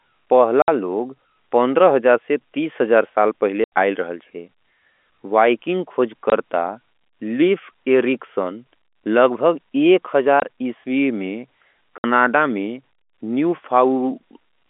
पहला लोग पंद्रह हजार से । हजार साल पहले आएल रहल छे। वाइकिंग खोजकर्ता लीफ़ एरिक्सन। लगभग एक हजार ईस्वी में कनाडा। के न्यूफ़ाउंडलैंड